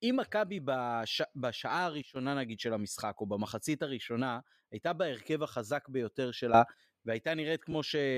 אם מכבי בש, בשעה הראשונה נגיד של המשחק, או במחצית הראשונה, הייתה בהרכב החזק ביותר שלה, והייתה נראית כמו